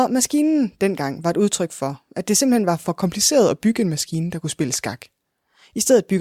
maskinen dengang var et udtryk for, at det simpelthen var for kompliceret at bygge en maskine, der kunne spille skak. I stedet bygger